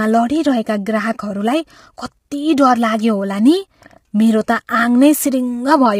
लडिरहेका ग्राहकहरूलाई कति डर लाग्यो होला नि? मेरो त आङ नै सिरिङ्ङ भयो।